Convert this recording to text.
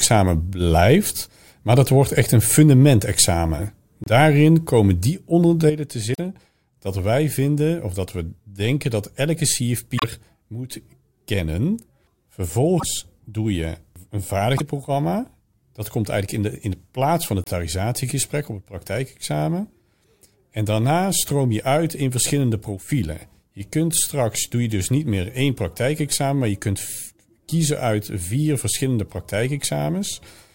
examen blijft, maar dat wordt echt een fundament examen. Daarin komen die onderdelen te zitten dat wij vinden of dat we denken dat elke CFP'er moet kennen. Vervolgens doe je een vaardighedenprogramma dat komt eigenlijk in de, in de plaats van het inventarisatiegesprek op het praktijkexamen. En daarna stroom je uit in verschillende profielen. Je kunt straks, doe je dus niet meer één praktijkexamen, maar je kunt kiezen uit vier verschillende praktijkexamens.